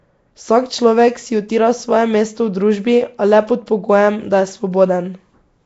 Vsak človek si utira svoje mesto v družbi, a le pod pogojem, da je svoboden.